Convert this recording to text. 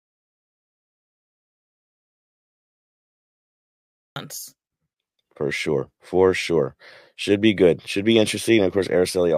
months. For sure, for sure, should be good. Should be interesting. And of course, Araceli